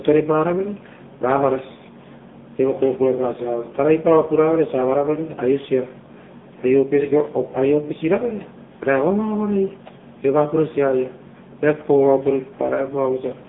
torepara verera si, evo kovo purapasa, taraipa oa puravere osa avaravere aiosia. Aio opesiravere ra evoava avarai eva purasia aia eake koveoo oapa rii papa raepao,